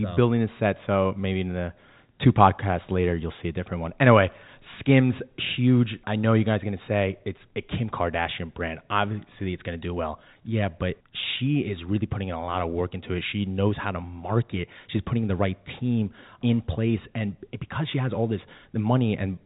Rebuilding so. the set. So maybe in the two podcasts later, you'll see a different one. Anyway, Skims huge. I know you guys are gonna say it's a Kim Kardashian brand. Obviously, it's gonna do well. Yeah, but she is really putting in a lot of work into it. She knows how to market. She's putting the right team in place, and because she has all this the money and